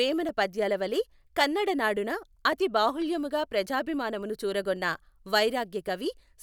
వేమన పద్యాలవలె కన్నడనాడున అతి బాహుళ్యముగా ప్రజాభిమానమును చూరగొన్న వైరాగ్యకవి